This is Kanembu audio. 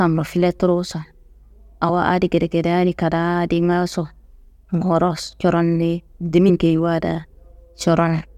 kammuro fileturoso, awo adi gedegede adi kadaa adi ngaaso, nguroso, coron niyi dimin geyiwa daa coron